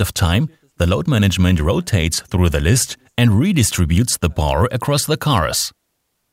of time, the load management rotates through the list and redistributes the power across the cars.